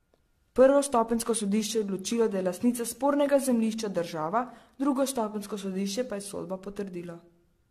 Prvostopenjsko sodišče je odločilo, da je lastnica spornega zemljišča država, drugostopenjsko sodišče pa je sodbo potrdilo.